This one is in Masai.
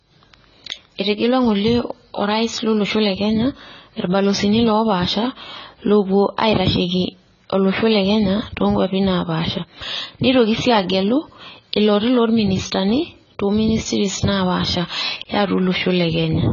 Etegelua ng'ole o rais lolosho le kenya ilbalozini lopaasha lopuo aitasheki olosho le Kenya, tokwapi napaasha. Neitoki si agelu, iloti lo ministani ,to ministries napaasha, tiatua olosho le Kenya.